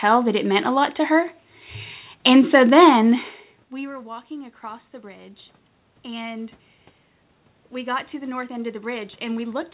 tell that it meant a lot to her. And so then we were walking across the bridge, and we got to the north end of the bridge, and we looked